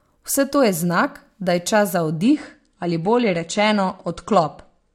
Vse to je znak, da je čas za oddih ali bolje rečeno odklop.